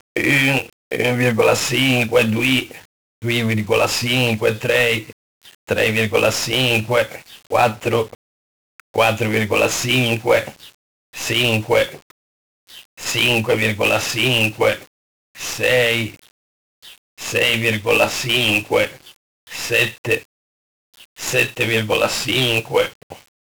un, un virgola çinque, doî, doî virgola çinque, trei, trei virgola çinque, quattro, quattro virgola çinque, çinque, çinque virgola çinque, sei, sei virgola çinque, sette, sette virgola çinque.